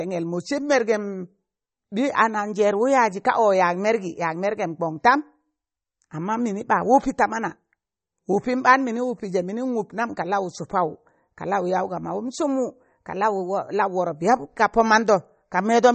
tẹng̣el mọ sẹb mẹrgẹm bị anajẹẹrwụ yaazị ka ọ yaag mẹrgị yaag mẹrgẹm kọng tam, amma mịnị ɓa wụpị da mana wụpịn ɓaan mịnị wụpi ̣ze,̣ mịnịn wụp nam ka laụ sụpawụ ka laụ yaụ ya ga mawụm sụmwụ, ka laụ wọrap ya ga pọ mọndọ ka mẹẹdọm